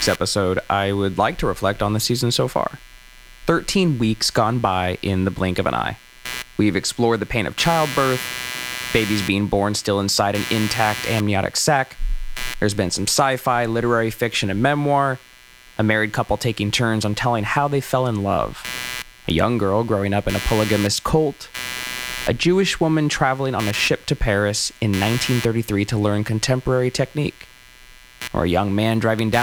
episode, I would like to reflect on the season so far. 13 weeks gone by in the blink of an eye. We've explored the pain of childbirth, babies being born still inside an intact amniotic sac. There's been some sci fi, literary fiction, and memoir, a married couple taking turns on telling how they fell in love, a young girl growing up in a polygamous cult, a Jewish woman traveling on a ship to Paris in 1933 to learn contemporary technique, or a young man driving down